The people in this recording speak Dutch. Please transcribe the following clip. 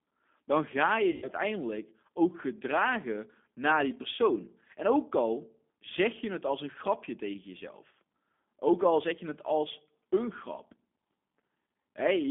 dan ga je je uiteindelijk ook gedragen naar die persoon. En ook al zeg je het als een grapje tegen jezelf, ook al zeg je het als een grap. Hey,